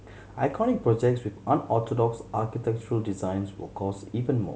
iconic projects with unorthodox architectural designs will cost even more